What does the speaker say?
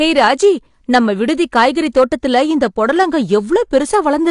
ஹே ராஜி... நம்ம விடுதி காய்கறி தோட்டத்துல இந்த பொடலங்கா எவ்ளோ பெருசா வளந்துருக்கு